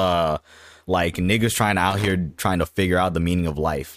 to like niggas trying out here trying to figure out the meaning of life.